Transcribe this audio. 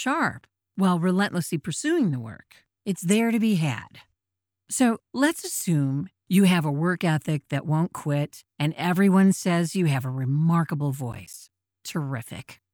sharp while relentlessly pursuing the work. It's there to be had. So let's assume you have a work ethic that won't quit, and everyone says you have a remarkable voice. Terrific.